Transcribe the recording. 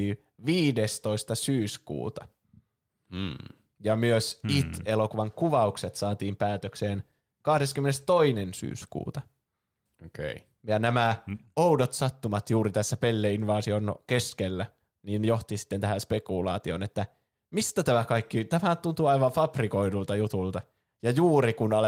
eli 15. syyskuuta. Mm. Ja myös mm. It-elokuvan kuvaukset saatiin päätökseen 22. syyskuuta. Okei. Okay. Ja nämä hmm. oudot sattumat juuri tässä pelleinvaasion keskellä niin johti sitten tähän spekulaatioon, että mistä tämä kaikki, tämä tuntuu aivan fabrikoidulta jutulta. Ja juuri kun